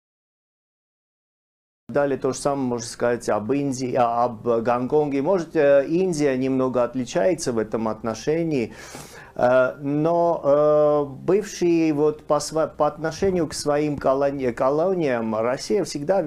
стороны далее. То же самое можно сказать об Индии, а, об Гонконге. Может, э, Индия немного отличается в этом отношении, э, но э, бывшие вот по, по отношению к своим колони колониям Россия всегда